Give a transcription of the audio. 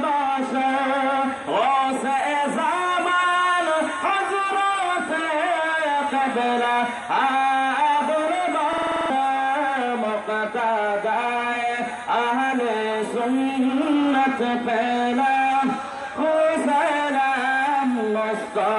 بلا أضرب مقتدى أهل سنة فلا